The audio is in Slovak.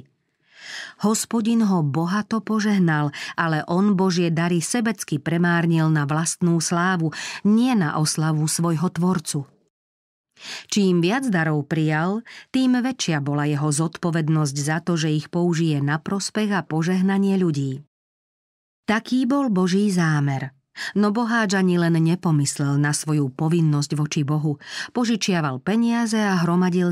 Hospodin ho bohato požehnal, ale on Božie dary sebecky premárnil na vlastnú slávu, nie na oslavu svojho tvorcu – Čím viac darov prijal, tým väčšia bola jeho zodpovednosť za to, že ich použije na prospech a požehnanie ľudí. Taký bol Boží zámer. No boháč ani len nepomyslel na svoju povinnosť voči Bohu, požičiaval peniaze a hromadil